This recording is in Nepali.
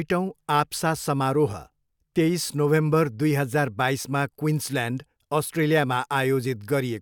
छैटौँ आप्सा समारोह तेइस नोभेम्बर दुई हजार बाइसमा क्विन्सल्यान्ड, अस्ट्रेलियामा आयोजित गरिएको